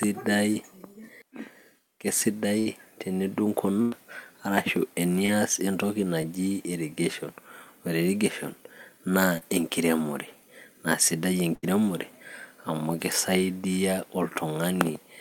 kesidai tenidung kuna arashu tenias entoki naji irrigation ore rigeshon naa enkiremore naa sidai enkiremore amu kisaidiyia oltung'ani